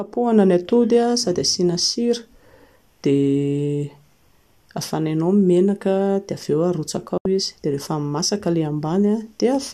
Kapohana ny atody sady asiana sira, dia afanainao ny menaka dia avy eo arotsaka izy dia rehefa masaka ilay ambany dia